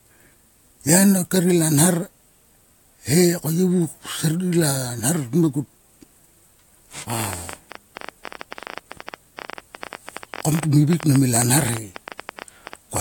ye enker ila nhar he yi vu kser ila nhar tmikut a kam tmi veik mnam ila nhar he". Koa